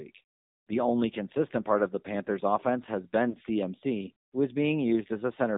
week. The only consistent part of the Panthers' offense has been CMC, who is being used as a